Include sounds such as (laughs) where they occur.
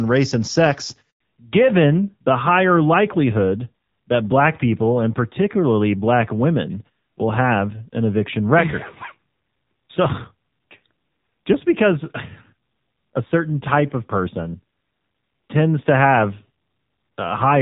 race and sex, given the higher likelihood that black people, and particularly black women, will have an eviction record. (laughs) so just because a certain type of person tends to have a